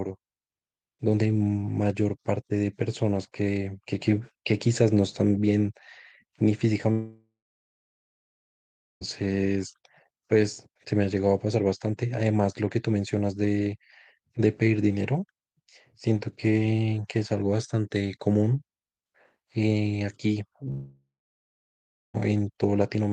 donde hay mayor parte de personas que, que, que, que quizás no están bien ni físicamente Entonces, pues se me ha llegado a pasar bastante. Además, lo que tú mencionas de, de pedir dinero, siento que, que es algo bastante común Eh, aquí, yo, en toda